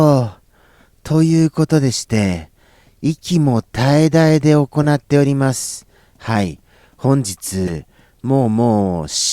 ということでして息も絶え絶えで行っておりますはい本日もうもう深